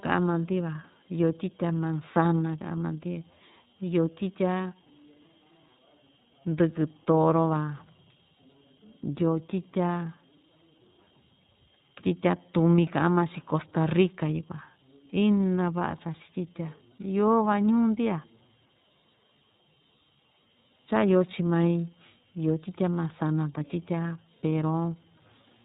kaꞌan maa‑ndi van iyo tyitya manzana kaꞌan maa‑ndi iyo tyitya ndɨkɨ toro van iyo tyitya tyitya tumi kaꞌan maa‑chi costa rica yukuan ina vaꞌa chachi tyitya iyo‑van ñuu‑ndi‑ya chaa iyo chii mai, iyo tyitya manzana ta tyitya peron.